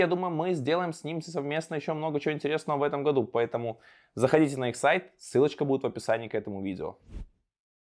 думаю, мы сделаем с ним совместно еще много чего интересного в этом году. Поэтому заходите на их сайт, ссылочка будет в описании к этому видео.